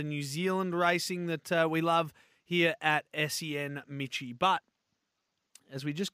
New Zealand racing that uh, we love here at SEN Michi. But as we just